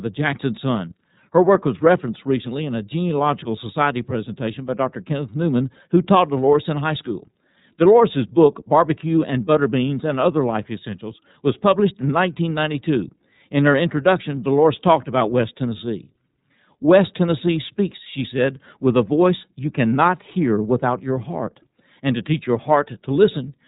the Jackson Sun. Her work was referenced recently in a genealogical society presentation by Dr. Kenneth Newman, who taught Delores in high school. Delores's book, Barbecue and Butter Beans and Other Life Essentials, was published in 1992. In her introduction, Delores talked about West Tennessee. West Tennessee speaks, she said, with a voice you cannot hear without your heart. And to teach your heart to listen,